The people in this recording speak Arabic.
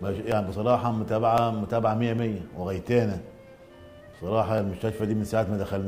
يعني بصراحه متابعه متابعه 100 100 وغيتانه بصراحه المستشفى دي من ساعه ما